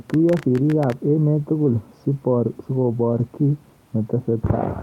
Katuyo sirik ab emet tugul sibor ki netesetai.